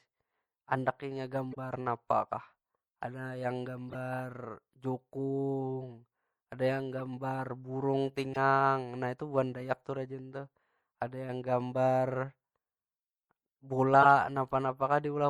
Andak inya gambar napa kah? Ada yang gambar jukung, ada yang gambar burung tingang, nah itu buhan dayak tu rajin tuh. Ada yang gambar bola, napa- napa kah diulah